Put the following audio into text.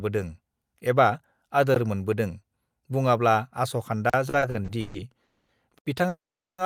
एबा आदोर मोनबोदों बुङाब्ला आस खान्दा जागोनदि बिथाङा